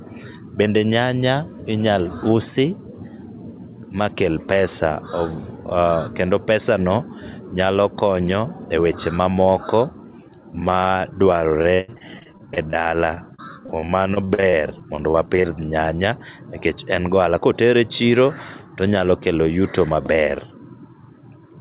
Kendo nyanya inyalo usi makel pesa kendo pesano nyalo konyo eyore mamoko maduarore edala. Kuom mano ber mondo wapidh nyanya nikech en gi ohala. Ka otere chiro to onyalo kelo yuto maber.